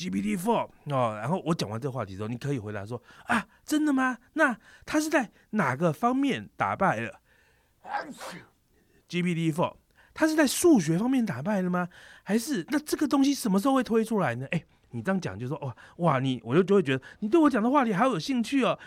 GPT Four 哦。然后我讲完这个话题之后，你可以回答说啊，真的吗？那它是在哪个方面打败了 GPT Four？它是在数学方面打败了吗？还是那这个东西什么时候会推出来呢？哎，你这样讲就说，哇哇，你我就就会觉得你对我讲的话题好有兴趣哦，